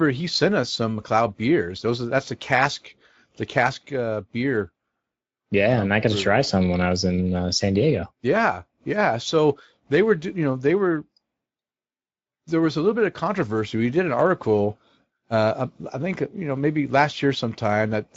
he sent us some MacLeod beers. Those are, that's the cask, the cask uh, beer. Yeah, i uh, and I got to try some when I was in uh, San Diego. Yeah, yeah. So they were, you know, they were. There was a little bit of controversy. We did an article, uh, I think you know maybe last year sometime that